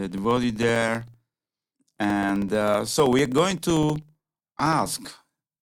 devotee there. And uh, so we are going to ask